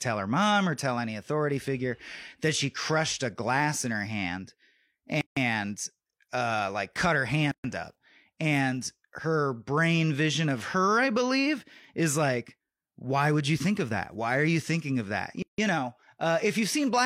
tell her mom or tell any authority figure that she crushed a glass in her hand and uh like cut her hand up. And her brain vision of her, I believe, is like why would you think of that? Why are you thinking of that? You know, uh, if you've seen Black